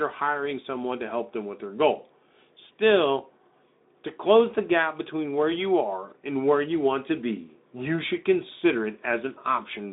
hiring someone to help them with their goal. Still, to close the gap between where you are and where you want to be, you should consider it as an option